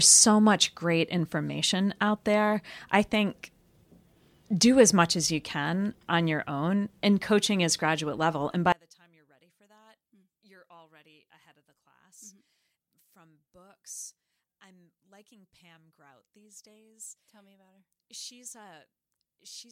so much great information out there. I think do as much as you can on your own and coaching is graduate level and by the time you're ready for that, mm. you're already ahead of the class. Mm-hmm. From books, I'm liking Pam Grout these days. Tell me about her. She's a she's